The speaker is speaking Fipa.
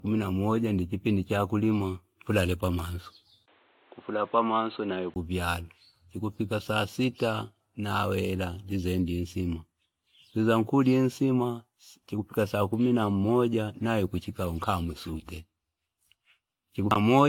kumi na moja ngi ichipindi chakulima ifulale pamanso ngi nafulala pamanso inaya ukuvyalo chikufika saa sita inawela inchize indye insuma nkuiza nkula insima chiku fika saa kumi na moja inay akuchikao nkwama isute saa